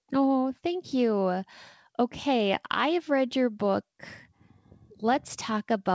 Oh, thank you. Okay, I have read your book. Let's talk about